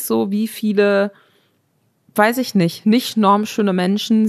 so wie viele, weiß ich nicht, nicht normschöne Menschen